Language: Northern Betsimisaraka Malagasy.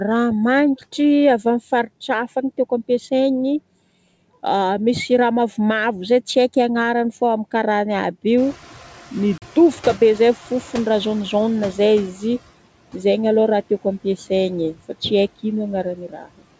Raha mangitry avy amin'ny faritra hafa, ny tiako ampiasaigna. Misy raha mavomavo zay tsy haiky agnarany fô ao amin'ny karana aby io. Midofoka be zay ny fofony raha jaunejaune zay izy. Zegny aloha raha tiako ampiasaigna fa tsy haiko ino agnaran'i raha io.